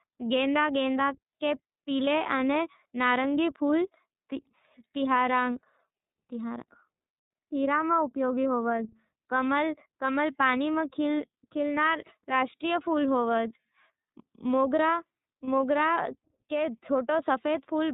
गेंदा गेंदा के पीले अने नारंगी फूल तिहारां मं उपयोगी होवे। कमल कमल पानी मं खिलनार राष्ट्रीय फूल होवे। मोगरा का छूटा सइफ़ाद फूल